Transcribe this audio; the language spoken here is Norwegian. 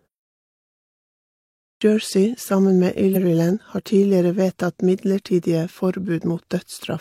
Jersey, sammen med Maryland, har tidligere vedtatt midlertidige forbud mot dødsstraff.